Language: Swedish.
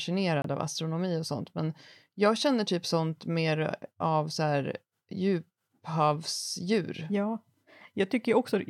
fascinerad av astronomi och sånt. Men jag känner typ sånt mer av så här djuphavsdjur. Ja, jag tycker också,